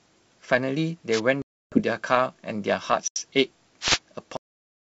finally they went their car and their hearts's ached upon